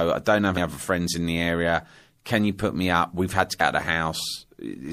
I don't have other friends in the area. Can you put me up? We've had to get out of the house. It's